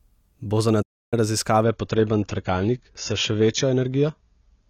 Bo za raziskave potreben trkalnik s še večjo energijo?